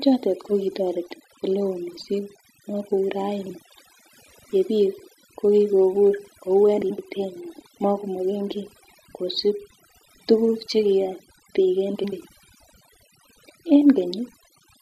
kokitoreti oleo missing makou raini ye biik kokikobur kou en bitenywan makomakeneki kosip tukuk chegiyo biik en keny, en keny